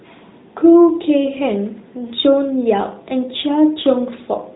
Khoo Kay Hian June Yap and Chia Cheong Fook